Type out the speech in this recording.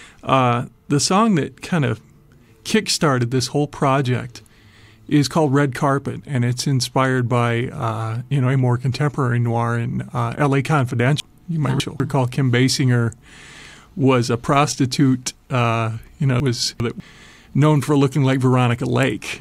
Uh, the song that kind of kickstarted this whole project is called Red Carpet, and it's inspired by uh, you know a more contemporary noir in uh, L.A. Confidential. You might recall Kim Basinger was a prostitute, uh, you know, that was known for looking like Veronica Lake.